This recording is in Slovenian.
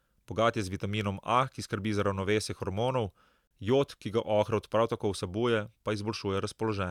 Bogat je z vitaminom A, ki skrbi za ravnovesje hormonov, jod, ki ga ohrovt prav tako vsebuje, pa izboljšuje razpoloženje.